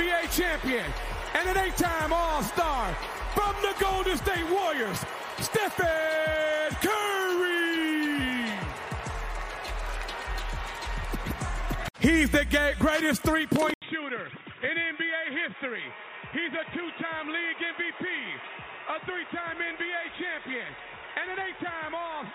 NBA champion, and an eight time All Star from the Golden State Warriors, Stephen Curry. He's the greatest three point shooter in NBA history. He's a two time league MVP, a three time NBA champion, and an eight-time All-Star